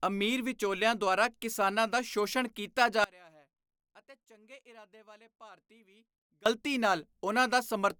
ਅਮੀਰ ਵਿਚੋਲਿਆਂ ਦੁਆਰਾ ਕਿਸਾਨਾਂ ਦਾ ਸ਼ੋਸ਼ਣ ਕੀਤਾ ਜਾ ਗ਼ਲਤੀ ਨਾਲ ਉਨ੍ਹਾਂ ਦਾ ਸਮਰਥਨ